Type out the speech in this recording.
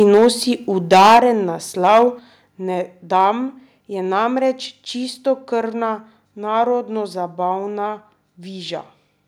nosi udaren naslov Ne dam, je namreč čistokrvna narodnozabavna viža!